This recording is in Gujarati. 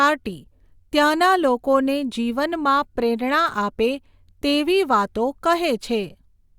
મૅકકાર્ટી, ત્યાંના લોકોને જીવનમાં પ્રેરણા આપે તેવી વાતો કહે છે.